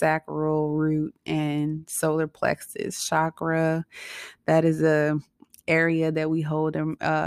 sacral root and solar plexus chakra. That is a area that we hold um, uh,